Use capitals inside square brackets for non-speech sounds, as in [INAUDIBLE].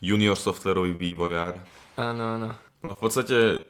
[LAUGHS] junior softwarový vývojár. Áno, áno. No v podstate